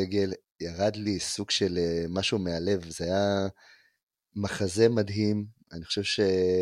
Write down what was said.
הדגל, ירד לי סוג של אה, משהו מהלב, זה היה מחזה מדהים. אני חושב